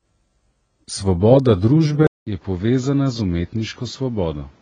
Svoboda družbe je povezana z umetniško svobodo.